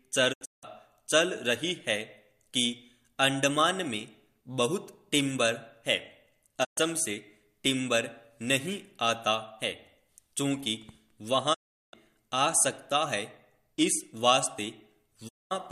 चर्चा चल रही है कि अंडमान में बहुत टिम्बर है असम से टिम्बर नहीं आता है चूँकि वहाँ आ सकता है इस वास्ते